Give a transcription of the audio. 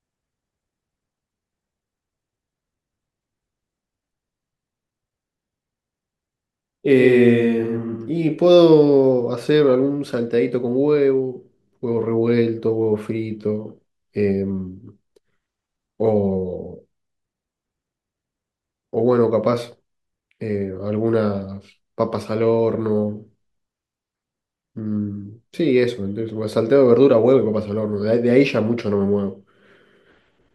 Eh, y puedo hacer algún saltadito con huevo, huevo revuelto, huevo frito, eh, o, o bueno, capaz eh, algunas papas al horno. Mm, sí, eso. Entonces, bueno, salteado de verdura, huevo y papas al horno. De, ahí de ahí ya mucho no me muevo.